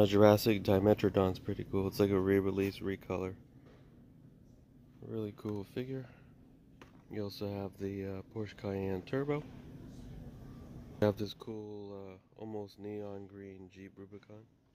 Jurassic Dimetrodon's pretty cool. It's like a re-release, recolor. Really cool figure. You also have the uh, Porsche Cayenne Turbo. You have this cool, uh, almost neon green Jeep Rubicon.